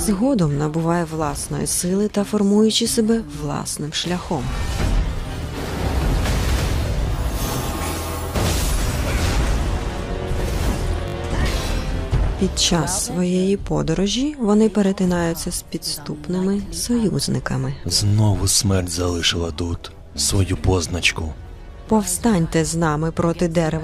Згодом набуває власної сили та формуючи себе власним шляхом. Під час своєї подорожі вони перетинаються з підступними союзниками. Знову смерть залишила тут свою позначку. Повстаньте з нами проти дерева